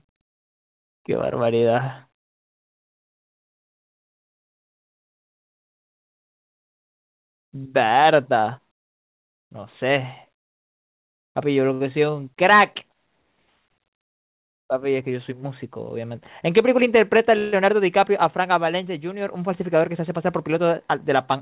Qué barbaridad. Berta, no sé. Papi, yo creo que soy un crack. Papi, es que yo soy músico, obviamente. ¿En qué película interpreta Leonardo DiCaprio a Frank Avalanche Jr., un falsificador que se hace pasar por piloto de, al- de la Pan